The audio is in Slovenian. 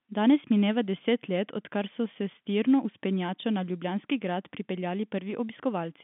Danes mineva deset let, odkar so se s tirno vzpenjačo na ljubljanski grad pripeljali prvi obiskovalci.